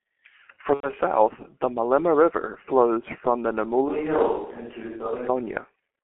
From south, the Malema River flows from the Namuli hills into the Ligonha.